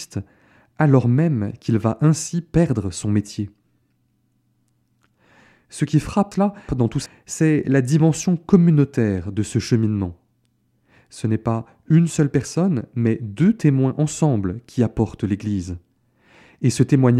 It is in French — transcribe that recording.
alors même qu'il va ainsi perdre son métier. Ce qui frappe dans tout cela, c'est la dimension communautaire de ce cheminement. Ce n'est pas une seule personne, mais deux témoins ensemble qui apportent l'Église. Et ce témoignage